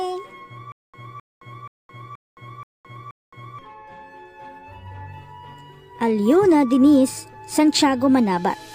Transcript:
Aliona Denise Santiago Manaba,